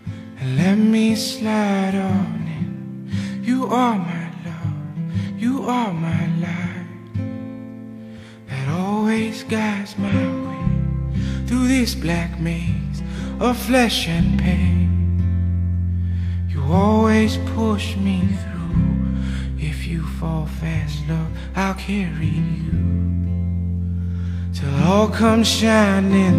and let me slide on in. You are my love, you are my light that always guides my way through this black maze of flesh and pain. You always push me through. If you fall fast, love, I'll carry you till all come shining